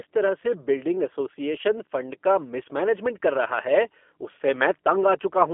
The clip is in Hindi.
तरह से बिल्डिंग असोसिएशन फ़ंड का मिसमैनेजमेंट कर रहा है, उससे मैं तंग आ चुका हूँ।